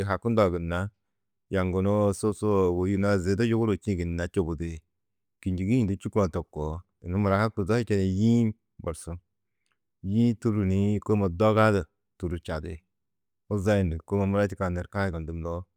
hakundã gunna yaŋgunuo, susuo, wô yunua zidu yuguruu čîĩ gunna čubudi, kînjigi hundu čûkã to koo, yunu mura ha kuzo hi čenĩ yî-ĩ borsu. Yî-ĩ tûrru ni kômo doga du tûrru čadi. Huzayundu kômo mura čîkã nerkaa yugondunoo.